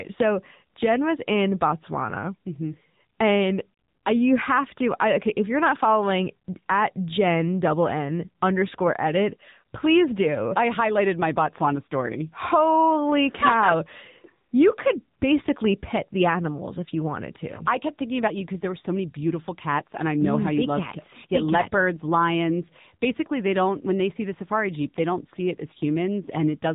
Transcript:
So Jen was in Botswana, mm-hmm. and uh, you have to. I, okay, if you're not following at Jen double N underscore edit, please do. I highlighted my Botswana story. Holy cow! you could basically pet the animals if you wanted to. I kept thinking about you because there were so many beautiful cats, and I know mm, how you love cats. Ca- yeah, big leopards, cats. lions. Basically, they don't when they see the safari jeep, they don't see it as humans, and it